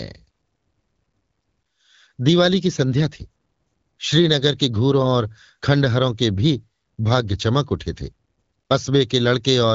में दिवाली की संध्या थी श्रीनगर के घूरों और खंडहरों के भी भाग्य चमक उठे थे कस्बे के लड़के